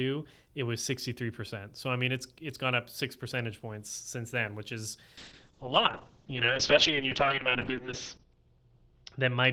it was 63%. So I mean, it's it's gone up six percentage points since then, which is a lot, you know, especially when you're talking about a business that might